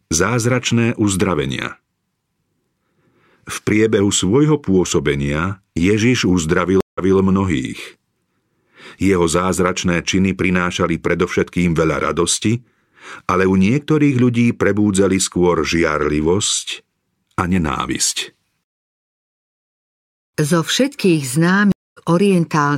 Zázračné uzdravenia V priebehu svojho pôsobenia Ježiš uzdravil mnohých. Jeho zázračné činy prinášali predovšetkým veľa radosti, ale u niektorých ľudí prebúdzali skôr žiarlivosť a nenávisť. Zo všetkých známych orientálnych